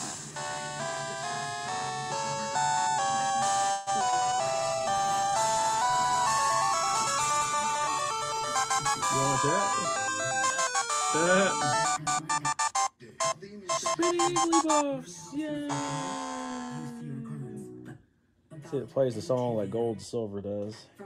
You wanna do it? Do it. See, it plays the song like Gold Silver does.